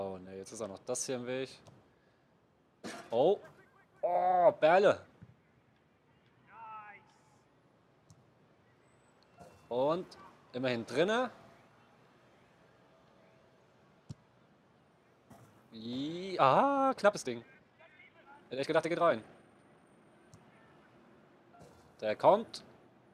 ne, jetzt ist auch noch das hier im Weg. Oh. Oh, Bälle. Und immerhin drinne. Ah, knappes Ding. Hätte echt gedacht, der geht rein. Der kommt.